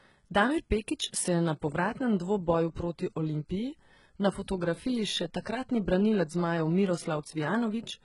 Damir Pekić se je na povratnem dvoboju proti Olimpiji, na fotografiji še takratni branilec zmajev Miroslav Cvijanović,